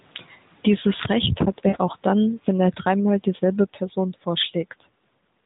Dieses Recht hat er auch dann, wenn er dreimal dieselbe Person vorschlägt.